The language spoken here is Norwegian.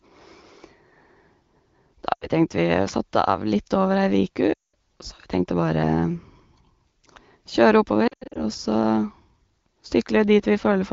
da tenkt Vi satte av litt over ei viku, og så har vi tenkt å bare kjøre oppover, og så sykle dit vi føler